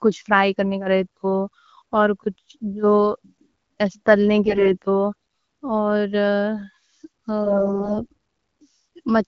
کچھ فرائی کرنے کا رہتا۔ تو اور کچھ جو اِس تلنے کے رہتا تو اور